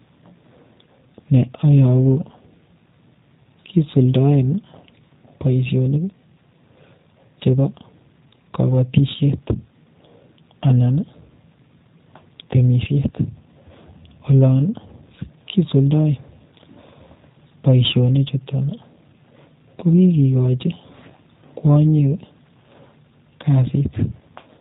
ne ayobu kisuldaen boisionik chebo kabatisiet anan temisiet olon kisuldaen boisionichuto ko kigikochi kwonyik kasit